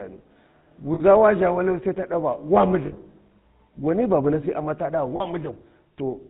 wuyanu wu za wa zhawalayu sai ta duva wa multhan wan ya hyi babunasi amma ta du va wa multhan to